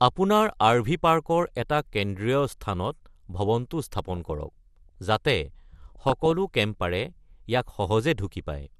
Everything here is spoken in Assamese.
আপোনাৰ আৰ.ভি. পাৰ্কৰ এটা কেন্দ্ৰীৰ স্থানত ভৱনটো স্থাপন কৰক, যাতে সকলো কেম্পাৰে ইয়াক সহজে ঢুকি পায়।